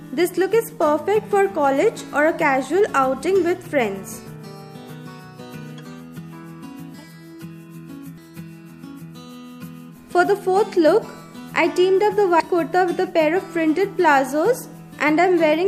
This look is perfect for college or a casual outing with friends. For the fourth look, I teamed up the white kurta with a pair of printed palazzos and I'm wearing